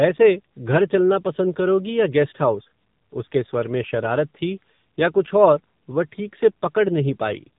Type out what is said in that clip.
वैसे, घर चलना पसंद करोगी या गैस्ट हाउस, उसके स्वर में, शरारत थी, या कुछ और, वह ठीक से पकड नही पाई